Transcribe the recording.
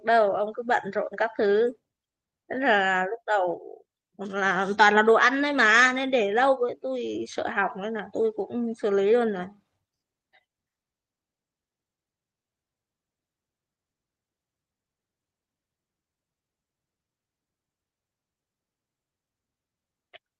đâu Ông cứ bận rộn các thứ Thế là lúc đầu là toàn là đồ ăn đấy mà nên để lâu với tôi sợ hỏng nên là tôi cũng xử lý luôn rồi